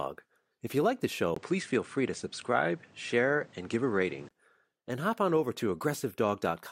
If you like the show, please feel free to subscribe, share, and give a rating. And hop on over to aggressivedog.com